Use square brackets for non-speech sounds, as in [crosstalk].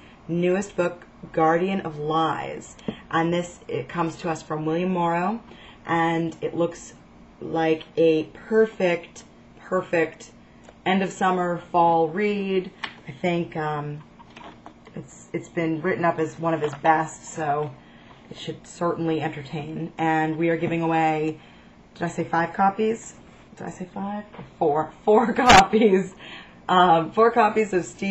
newest book, Guardian of Lies. And this, it comes to us from William Morrow, and it looks like a perfect, perfect end of summer, fall read. I think um, it's it's been written up as one of his best, so it should certainly entertain. And we are giving away. Did I say five copies? Did I say five? Four. [laughs] Four copies. Um, four copies of Steve